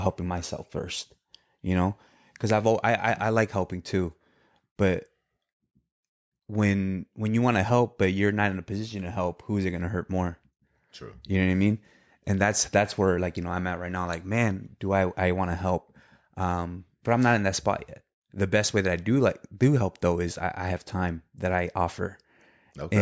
helping myself first, you know? Cuz I've I, I I like helping too. But when when you want to help but you're not in a position to help, who's it going to hurt more? True. You know what I mean? and that's that's where like you know I'm at right now. Like, man, do I I want to help? Um, but I'm not in that spot yet. The best way that I do like do help though is I, I have time that I offer, okay.